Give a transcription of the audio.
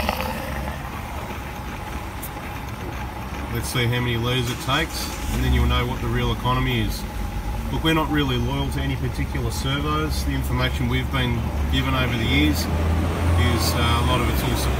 Let's see how many litres it takes, and then you'll know what the real economy is. Look, we're not really loyal to any particular servos. The information we've been given over the years is uh, a lot of it's all supplied